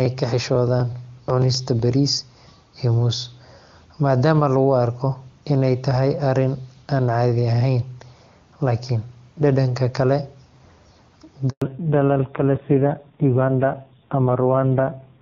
ka xishoodan cunista bariis, dalka kale